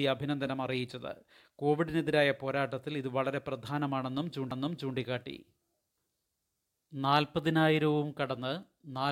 അഭിനന്ദനം അറിയിച്ചത് കോവിഡിനെതിരായ പോരാട്ടത്തിൽ ഇത് വളരെ പ്രധാനമാണെന്നും ചൂണ്ടിക്കാട്ടി നാൽപ്പതിനായിരവും കടന്ന്